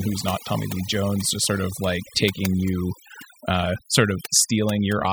who's not tommy lee jones just sort of like taking you uh sort of stealing your